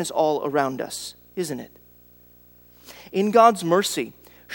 is all around us, isn't it? In God's mercy,